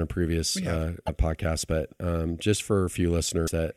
a previous uh, podcast, but um, just for a few listeners that